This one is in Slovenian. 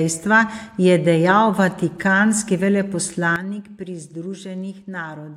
je dejal vatikanski veleposlanik pri Združenih narodih.